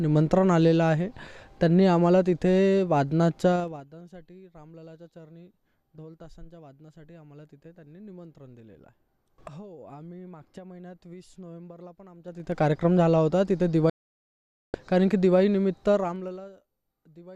निमंत्रण आलेलं आहे त्यांनी आम्हाला तिथे वादनाच्या वादनासाठी रामललाच्या चरणी ढोल तासांच्या वादनासाठी आम्हाला तिथे त्यांनी निमंत्रण दिलेलं आहे हो आम्ही मागच्या महिन्यात वीस नोव्हेंबरला पण आमचा तिथे कार्यक्रम झाला होता तिथे दिवाळीनिमित्त कारण की दिवाळीनिमित्त रामलला दिवाळी